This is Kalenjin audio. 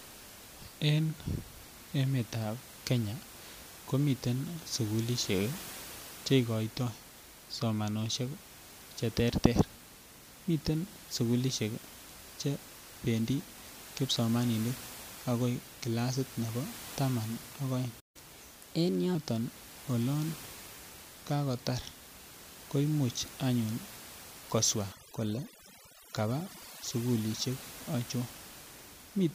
En emetab kenya komiten sugulisiek cheikoito somanosiek cheterter, miten sugulisiek che bendi kipsomaninik akoi classit taman ak aeng, en yoton ko olon kakotar koimuch anyun koswa kole kabaa sugulisiek achon ,miten